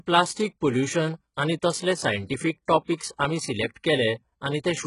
plastic pollution आनी तसले scientific topics आमी सिलेक्ट केले आनी ते